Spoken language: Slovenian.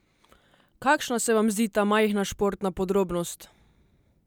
Kakšna se vam zdi ta majhna športna podrobnost?